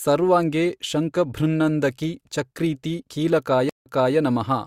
ಸರ್ವಾಂಗೆ ಶಂಖಭೃನ್ನಂದಕಿ ಚಕ್ರೀತಿ ಕೀಲಕಾಯ ನಮಃ।